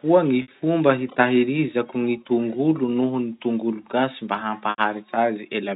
Ahoa gny fomba hitahirizako gny tongolo noho gny tongolo gasy mba hampaharitsy azy ela